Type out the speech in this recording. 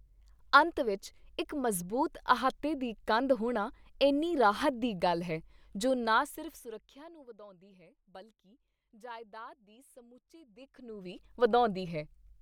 ਅੰਤ ਵਿੱਚ ਇੱਕ ਮਜ਼ਬੂਤ ਅਹਾਤੇ ਦੀ ਕੰਧ ਹੋਣਾ ਇੰਨੀ ਰਾਹਤ ਦੀ ਗੱਲ ਹੈ ਜੋ ਨਾ ਸਿਰਫ਼ ਸੁਰੱਖਿਆ ਨੂੰ ਵਧਾਉਂਦੀ ਹੈ ਬਲਕਿ ਜਾਇਦਾਦ ਦੀ ਸਮੁੱਚੀ ਦਿੱਖ ਨੂੰ ਵੀ ਵਧਾਉਂਦੀ ਹੈ।